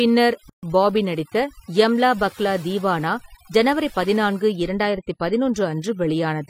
பின்னர் பாபி நடித்த 'யம்லா பக்லா தீவனா' ஜனவரி பதினான்கு, இரண்டாயிரத்து பதினொன்று அன்று வெளியானது.